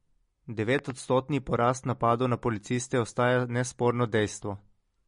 Devetodstotni porast napadov na policiste ostaja nesporno dejstvo.